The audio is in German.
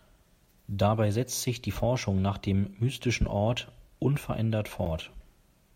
Dabei setzt sich die Forschung nach dem mystischen Ort unverändert fort.